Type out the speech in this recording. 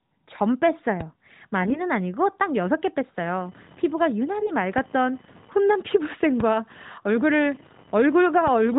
점 뺐어요. 많이는 아니고 딱 6개 뺐어요. 피부가 유난히 맑았던 훈남 피부쌤과 얼굴을 얼굴과 얼굴을